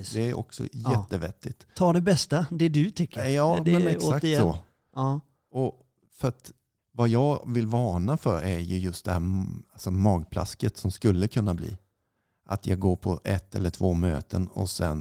det är också jättevettigt. Ta det bästa, det du tycker. Ja, det men exakt så. Ja. Och för att vad jag vill varna för är ju just det här alltså magplasket som skulle kunna bli. Att jag går på ett eller två möten och sen